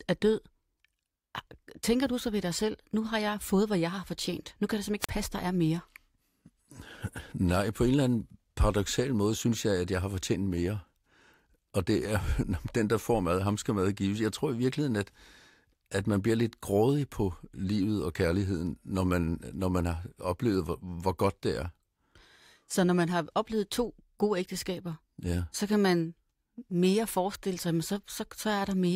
er død, tænker du så ved dig selv, nu har jeg fået, hvad jeg har fortjent. Nu kan det simpelthen ikke passe, der er mere. Nej, på en eller anden paradoxal måde synes jeg, at jeg har fortjent mere. Og det er den, der får mad, ham skal mad gives. Jeg tror i virkeligheden, at, at man bliver lidt grådig på livet og kærligheden, når man, når man har oplevet, hvor, hvor godt det er. Så når man har oplevet to gode ægteskaber, ja. så kan man mere forestille sig, men så, så, så er der mere